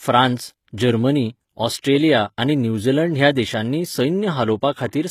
France, Germany, Australia आनी New Zealand ह्या देशांनी सैन्य हालोवपा खातीर